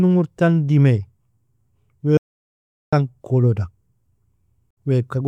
umortan dime, weakon koloda, weaka